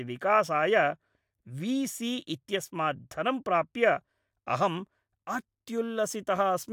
विकासाय V C इत्यस्मात् धनं प्राप्य अहम् अत्युल्लसितः अस्मि।